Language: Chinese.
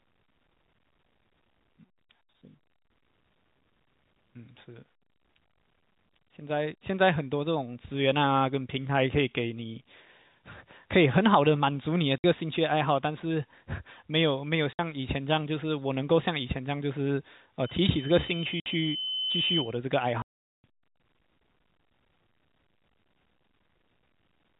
嗯，是，现在现在很多这种资源啊，跟平台可以给你。可以很好的满足你的这个兴趣爱好，但是 没有没有像以前这样，就是我能够像以前这样，就是呃提起这个兴趣去继续我的这个爱好。